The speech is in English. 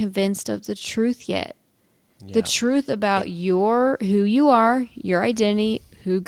convinced of the truth yet. Yeah. The truth about your who you are, your identity, who